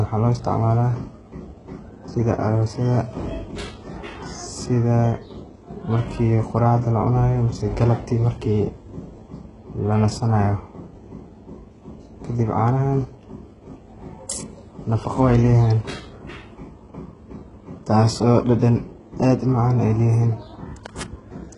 waxa loo isticmala sida aroos yada, sida marki quracda lacunayo mase galabti marki lanasanayo kadib canaxan nafaqo aya leyaxan taas oo dadan aad umacan ayay leyaxan.